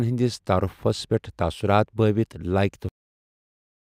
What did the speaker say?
ہنٛدس تعارُفس پیٹھ تعاثُرات بٲوِتھ ، لایك تہٕ